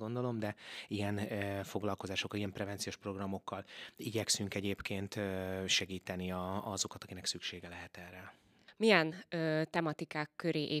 gondolom, de ilyen foglalkozások, ilyen prevenciós programokkal igyekszünk egyébként segíteni a, azokat, akinek szüksége lehet erre. Milyen ö, tematikák köré